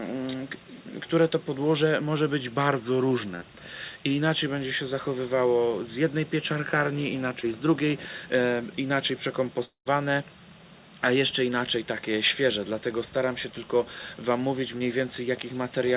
mm, które to podłoże może być bardzo różne. I inaczej będzie się zachowywało z jednej pieczarkarni, inaczej z drugiej bardziej e, inaczej przekompostowane a jeszcze inaczej takie świeże, dlatego staram się tylko Wam mówić mniej więcej jakich materiałów